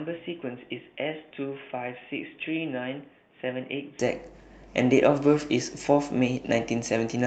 sequence IS S two five six three nine seven eight Z and Date of birth IS Fourth May nineteen seventy